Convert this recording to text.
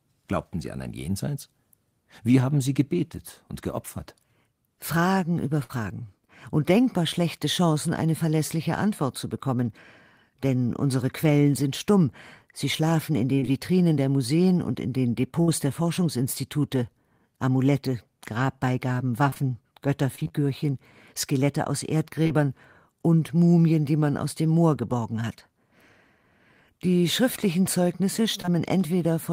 Glaubten sie an ein Jenseits? Wie haben sie gebetet und geopfert? Fragen über Fragen und denkbar schlechte Chancen, eine verlässliche Antwort zu bekommen. Denn unsere Quellen sind stumm, sie schlafen in den Vitrinen der Museen und in den Depots der Forschungsinstitute. Amulette, Grabbeigaben, Waffen, Götterfigürchen, Skelette aus Erdgräbern und Mumien, die man aus dem Moor geborgen hat. Die schriftlichen Zeugnisse stammen entweder von